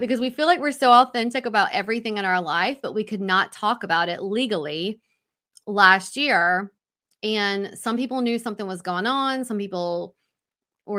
because we feel like we're so authentic about everything in our life, but we could not talk about it legally last year. And some people knew something was going on. Some people we're